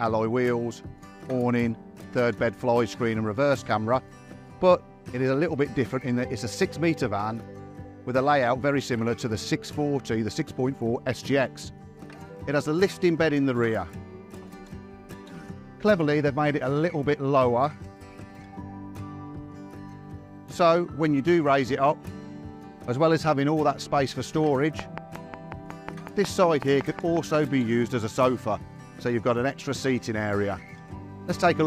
alloy wheels, awning, third bed fly screen and reverse camera, but it is a little bit different in that it's a six metre van with a layout very similar to the 640, the 6.4 SGX. It has a lifting bed in the rear. Cleverly, they've made it a little bit lower so when you do raise it up, as well as having all that space for storage, this side here could also be used as a sofa, so you've got an extra seating area. Let's take a